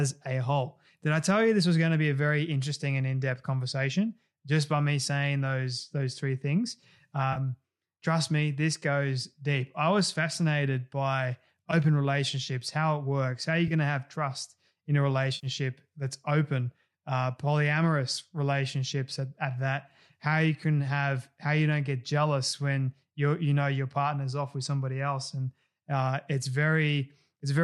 as a whole. Did I tell you this was going to be a very interesting and in depth conversation? just by me saying those those three things. Um, trust me, this goes deep. I was fascinated by open relationships, how it works, how you're going to have trust in a relationship that's open, uh, polyamorous relationships at, at, that, how you can have, how you don't get jealous when you you know your partner's off with somebody else, and uh, it's very it's a